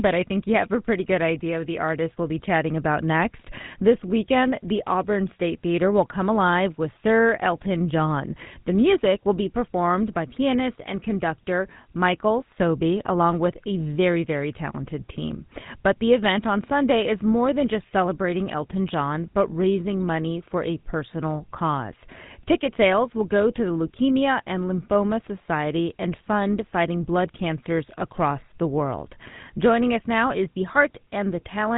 but I think you have a pretty good idea of the artist we'll be chatting about next. This weekend, the Auburn State Theater will come alive with Sir Elton John. The music will be performed by pianist and conductor Michael Sobey, along with a very, very talented team. But the event on Sunday is more than just celebrating Elton John, but raising money money for a personal cause. Ticket sales will go to the Leukemia and Lymphoma Society and fund fighting blood cancers across the world. Joining us now is the heart and the talent